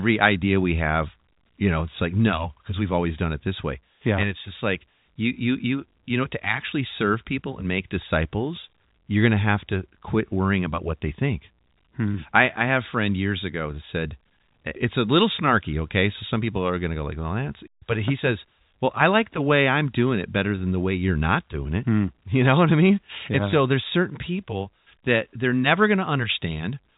every idea we have, you know, it's like no, because we've always done it this way. Yeah, and it's just like you you you you know to actually serve people and make disciples you're going to have to quit worrying about what they think. Hmm. I, I have a friend years ago that said, it's a little snarky, okay? So some people are going to go like, well, that's, but he says, well, I like the way I'm doing it better than the way you're not doing it. Hmm. You know what I mean? Yeah. And so there's certain people that they're never going to understand